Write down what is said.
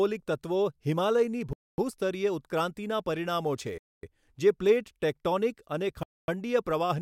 તત્વો હિમાલયની ભૂસ્તરીય ઉત્ક્રાંતિના પરિણામો છે જે પ્લેટ ટેક્ટોનિક અને ખંડીય પ્રવાહની